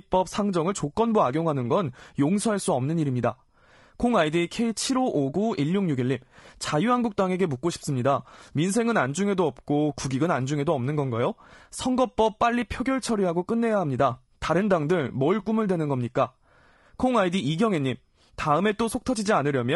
상정을 조건부 악용하는 건 용서할 수 없는 일입니다. 콩 아이디 K75591661님, 자유한국당에게 묻고 싶습니다. 민생은 안중에도 없고 국익은 안중에도 없는 건가요? 선거법 빨리 표결 처리하고 끝내야 합니다. 다른 당들 뭘 꿈을 대는 겁니까? 콩 아이디 이경애님, 다음에 또 속 터지지 않으려면